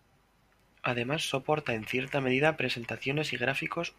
Además soporta en cierta medida presentaciones y gráficos